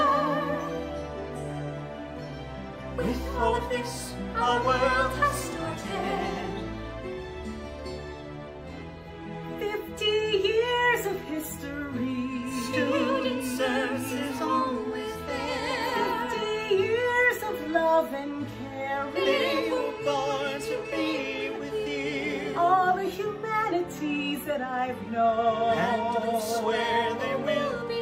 With all of this, our world has started. 50 years of history. Student services always there. 50 years of love and caring. We were born to be with you. All the human vanities that I've known. And I swear they will be